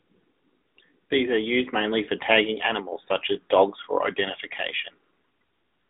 These are used mainly for tagging animals, such as dogs for identification.